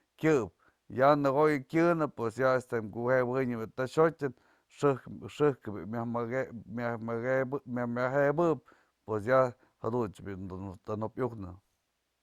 kyëpë y ya'a në ko'o yë kyënë pues ya este kujepënyap je'e te'ex jo'otyën, xëjkë xëjkë bi'i myaj make myaj make myaj majebëp pues ya jadun bi'i dun tën jo'opyë uknë.